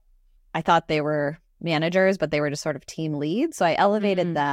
I thought they were managers, but they were just sort of team leads. So I elevated mm-hmm. them,